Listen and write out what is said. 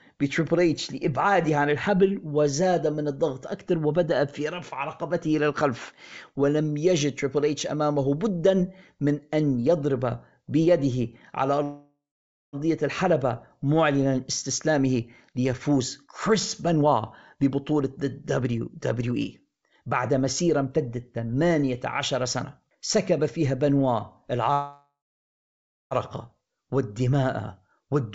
بتريبل اتش لإبعاده عن الحبل وزاد من الضغط أكثر وبدأ في رفع رقبته إلى الخلف ولم يجد تريبل اتش أمامه بدا من أن يضرب بيده على أرضية الحلبة معلنا استسلامه ليفوز كريس بنوا ببطولة ضد دبليو إي بعد مسيرة امتدت 18 سنة سكب فيها بنوا العرق والدماء